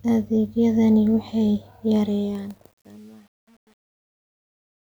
Adeegyadani waxay yareeyaan saxmadda